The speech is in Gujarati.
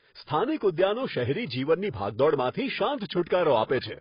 સ્થાનિક ઉદ્યાનો શહેરી જીવનની ભાગદોડમાંથી શાંત છૂટકારો આપે છે.